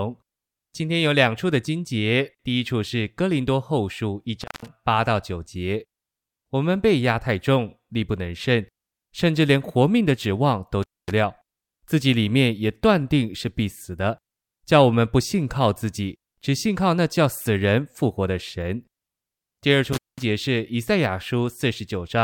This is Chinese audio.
今天有两处的金节，第一处是哥林多后书一章八到九节，我们被压太重，力不能胜，甚至连活命的指望都了，自己里面也断定是必死的，叫我们不信靠自己，只信靠那叫死人复活的神。第二处节是以赛亚书四十九章